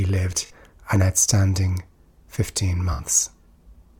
lived an outstanding 15 months.